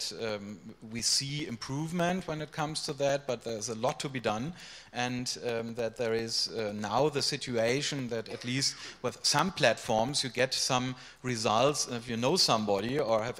um, we see improvement when it comes to that, but there's a lot to be done, and um, that there is uh, now the situation that at least with some platforms you get some results if you know somebody or have